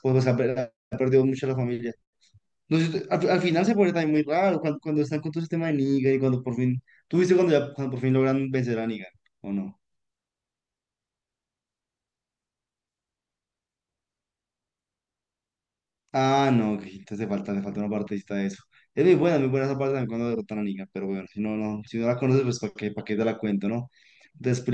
cosas, ha, per- ha perdido mucho la familia. No sé, tú- al, al final se pone también muy raro cuando, cuando están con todo ese tema de Negan y cuando por fin, ¿tú viste cuando ya, cuando por fin logran vencer a Negan, o no? Ah, no, que entonces te falta, le falta una partecita de eso. Es muy buena, muy buena esa parte también cuando derrotan a Negan, pero bueno, si no, no, si no la conoces, pues para qué, para qué te la cuento, ¿no? Entonces,